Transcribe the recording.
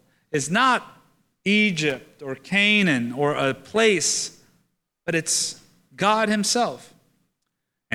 is not Egypt or Canaan or a place, but it's God Himself.